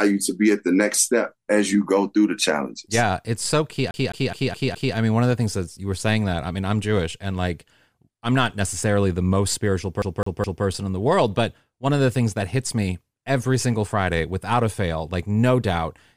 you to be at the next step as you go through the challenges. Yeah, it's so key. I mean, one of the things that you were saying that, I mean, I'm Jewish and like I'm not necessarily the most spiritual person in the world, but one of the things that hits me every single Friday without a fail, like no doubt,